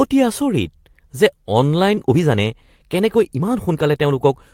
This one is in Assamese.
অতি আচৰিত যে অনলাইন অভিযানে কেনেকৈ ইমান সোনকালে তেওঁলোকক